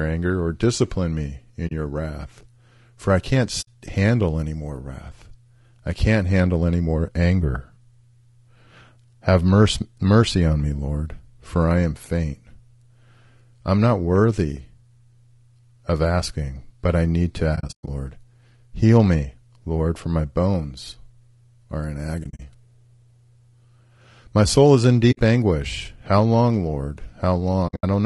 anger or discipline me in your wrath, for I can't handle any more wrath. I can't handle any more anger. Have mercy, mercy on me, Lord, for I am faint. I'm not worthy of asking, but I need to ask, Lord. Heal me, Lord, for my bones are in agony. My soul is in deep anguish. How long, Lord? How long? I don't